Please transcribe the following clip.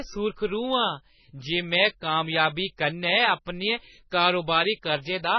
सुरखरू आं जे में कामयाबी कन्नै अपने कारोबारी कर्जे दा